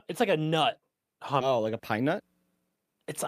It's like a nut hummus. Oh, like a pine nut. It's.